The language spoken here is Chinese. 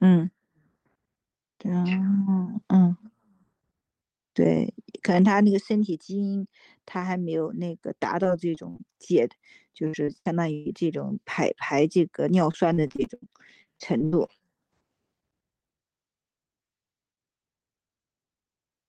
嗯，对啊，嗯对，可能他那个身体基因，他还没有那个达到这种解，就是相当于这种排排这个尿酸的这种程度。